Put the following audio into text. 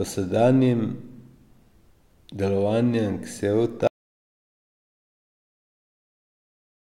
dosedanjim delovanjem Ksevta zavodu.